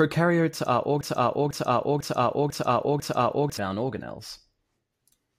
Prokaryotes are organisms membrane-bound organelles.